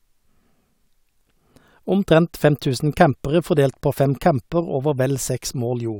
Omtrent 5000 campere fordelt på fem camper over vel seks mål